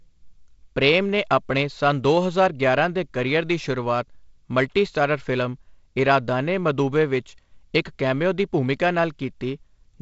ਪ੍ਰੇਮ ਨੇ ਆਪਣੇ ਸੰਨ ਦੋ ਹਜ਼ਾਰ ਗਿਆਰਾਂ ਦੇ ਕਰੀਅਰ ਦੀ ਸ਼ੁਰੂਆਤ multi starrer film Eradane Maduve ਵਿੱਚ ਇੱਕ ਕੈਮਿਓ ਦੀ ਭੂਮਿਕਾ ਨਾਲ ਕੀਤੀ,